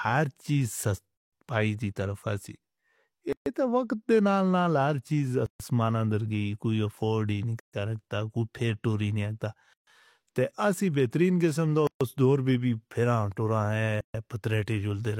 ہر چیز سستا۔ سپاہی دی طرف پھنسی۔ ایہ تو وقت دے نال نال ہر چیز آسمان اندر، کوئی اَفورڈ ہی نہیں کرتا۔ تیاسی بہترین دے سندوش، دھور بےبی پھیرا ہٹورا ہے، پھترتی جھول دے